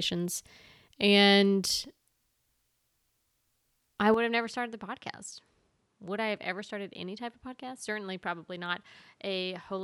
tribulations. And I would have never started the podcast. Would I have ever started any type of podcast? Certainly, probably not a